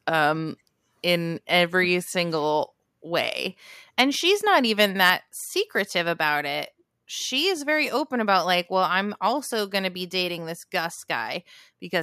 um, in every single way. And she's not even that secretive about it. She is very open about, like, well, I'm also going to be dating this Gus guy because